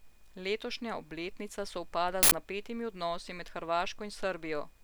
Letošnja obletnica sovpada z napetimi odnosi med Hrvaško in Srbijo.